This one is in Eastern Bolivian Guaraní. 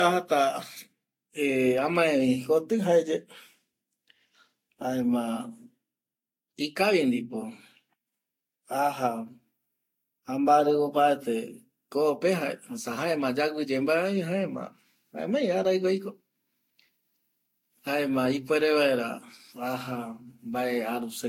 ajata amae vi ko ti jayae jaema ikavi ndipo aja amvaruru vae ko pe esa jaema vae yaguiye oi vae ko pe jaema jaimai aja raigua se puere vaera